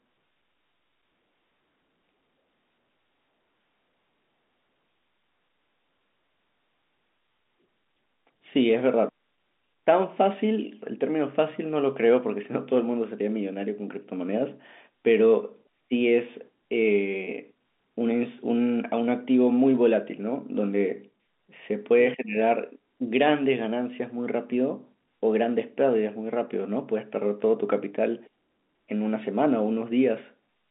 Sí, es verdad. Tan fácil, el término fácil no lo creo porque si no todo el mundo sería millonario con criptomonedas, pero sí es eh, un, ins- un- a un activo muy volátil, ¿no? Donde se puede generar grandes ganancias muy rápido o grandes pérdidas muy rápido, ¿no? Puedes perder todo tu capital en una semana o unos días